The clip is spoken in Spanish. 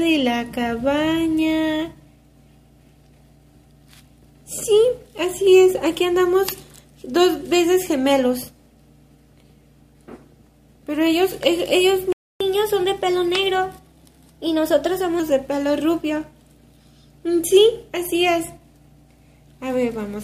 de la cabaña. Sí, así es. Aquí andamos dos veces gemelos. Pero ellos, ellos niños son de pelo negro y nosotros somos de pelo rubio. Mm, sí, así es. A ver, vamos